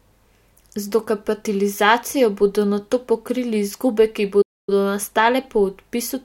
Z dokapitalizacijo bodo nato pokrili izgube, ki bodo nastale po odpisu